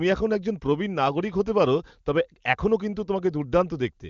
এখন একজন প্রবীণ নাগরিক হতে পারো, তবে এখনও কিন্তু তোমাকে দুর্দান্ত দেখতে।